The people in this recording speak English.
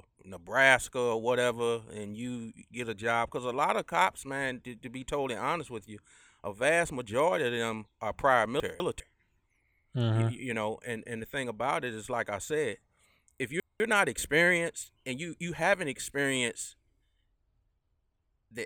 Nebraska or whatever, and you get a job, because a lot of cops, man, to, to, be totally honest with you, a vast majority of them are prior military. Uh-huh. You, mm-hmm. you know, and, and the thing about it is, like I said, if you're not experienced and you you haven't experienced the